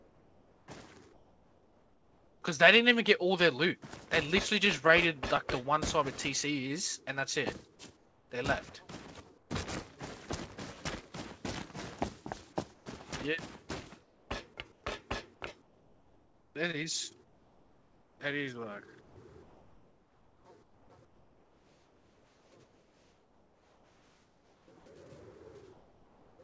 Because they didn't even get all their loot. They literally just raided like the one side where TC is, and that's it. They left. Yeah. That is. That is like.